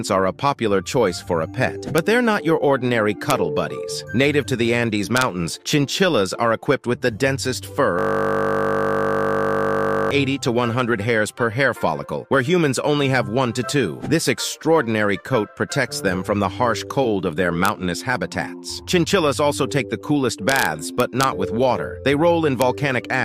are a popular choice for a pet, but they're not your ordinary cuddle buddies. Native to the Andes Mountains, chinchillas are equipped with the densest fur 80 to 100 hairs per hair follicle, where humans only have 1 to 2. This extraordinary coat protects them from the harsh cold of their mountainous habitats. Chinchillas also take the coolest baths, but not with water water. They roll in volcanic ash